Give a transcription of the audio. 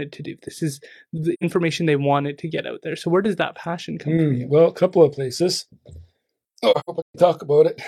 to do this is the information they wanted to get out there so where does that passion come mm, from hmm, well a couple of places oh i hope i can talk about it